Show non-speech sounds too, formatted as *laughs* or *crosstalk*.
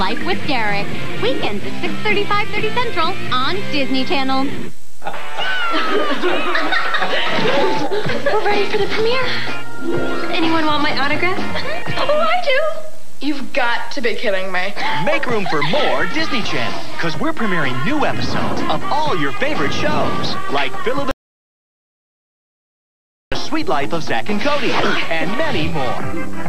Life with Derek. Weekends at 35 30 Central on Disney Channel. *laughs* We're ready for the premiere. anyone want my autograph? oh, I do. You've got to be kidding me. Make room for more Disney Channel, because we're premiering new episodes of all your favorite shows, like Phil of the Sweet Life of Zack and Cody, and many more.